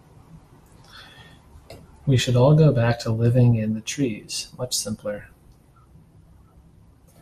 We should all go back to living in the trees, much simpler.